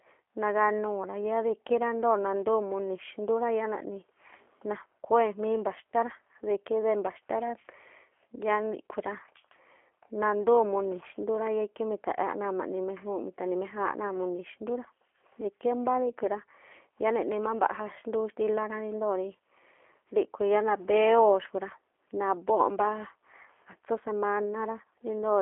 naganuu̱ rá, yáá de ikhí rá ndo̱o nandúu̱n muni̱ xdú rá yáá naꞌnii̱, nakué jmí mba̱xtá rá de ikhí de mba̱xtá rá, yáá niꞌkhui̱ rá, nandúu̱n mu̱ni̱ xndú rá, yáá ikhí mi̱tha̱ꞌyáꞌ náa̱ ma̱ꞌni méjúu̱nꞌ, mi̱tha̱ni̱ méjáánꞌ náa̱ mu̱ni̱ xndú rá. Ikhí mbáá ríꞌkhui̱ rá, yáá neꞌni má mbaꞌja xndúú xtílá rá índoo̱ rí ríꞌkhui̱ yáá nabéwóo̱ xꞌkhui̱ rá. Nabóo̱ꞌ mbá atsú semaná rá ríndo̱o